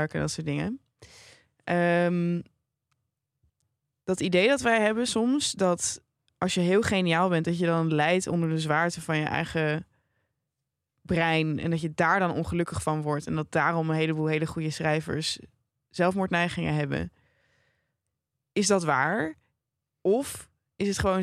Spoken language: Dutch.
en dat soort dingen. Ehm, dat idee dat wij hebben soms, dat als je heel geniaal bent, dat je dan leidt onder de zwaarte van je eigen brein. En dat je daar dan ongelukkig van wordt. En dat daarom een heleboel hele goede schrijvers zelfmoordneigingen hebben. Is dat waar? Of is het gewoon